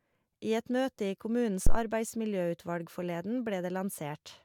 I et møte i kommunens arbeidsmiljøutvalg forleden ble det lansert.